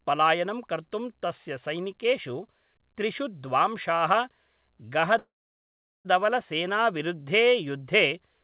पलायनं कर्तुं तस्य सैनिकेषु त्रिषु द्वांशाः गहदवलसेनाविरुद्धे युद्धे